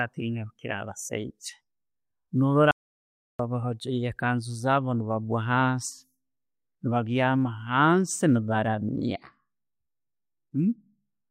rukiira abasaijja, no' norora baba bachwayire ekanzu zaabo nebagwa hansi, nebabyaama hansi ne'baramya.